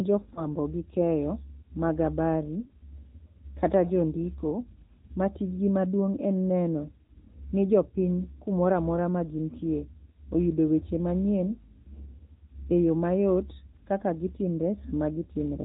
jo fwambo gi keyo mag habari kata jondiko ma tij gi maduong' en neno ni jopiny kumoramora ma gintie oyudo weche manyien e yoo mayot kaka gitimre sama gitimre.